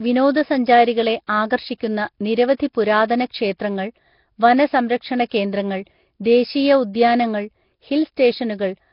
വിനോദസഞ്ചാരികളെ ആകർഷിക്കുന്ന നിരവധി പുരാതന ക്ഷേത്രങ്ങൾ, വന സംരക്ഷണ കേന്ദ്രങ്ങൾ, ദേശീയ ഉദ്യാനങ്ങൾ, ഹിൽ സ്റ്റേഷനുകൾ,